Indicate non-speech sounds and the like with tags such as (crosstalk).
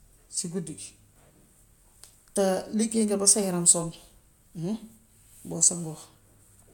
si guddi gi (hesitation) liggéey nga ba sa yaram sonnu, (unintelligible) boo sangoo